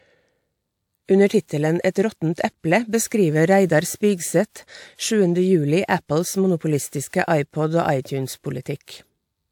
Under tittelen «Et råttent eple» beskriver Reidar Spigseth 7. juli Apples monopolistiske iPod- og iTunes-politikk.